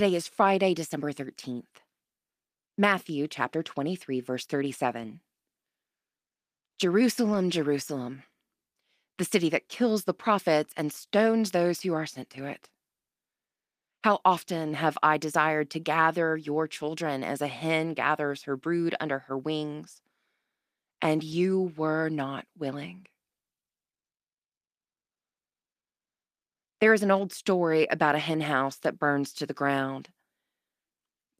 Today is Friday, December 13th. Matthew chapter 23, verse 37. Jerusalem, Jerusalem, the city that kills the prophets and stones those who are sent to it. How often have I desired to gather your children as a hen gathers her brood under her wings, and you were not willing. There is an old story about a hen house that burns to the ground.